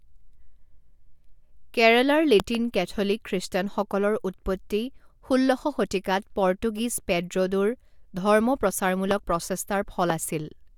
কেৰালাৰ Latin Catholic খ্ৰীষ্টানসকলৰ উৎপত্তি ষোল্ল শ শতিকাত পৰ্তুগীজ পেড্ৰ'ডোৰ ধৰ্মপ্ৰচাৰমূলক প্ৰচেষ্টাৰ ফল আছিল।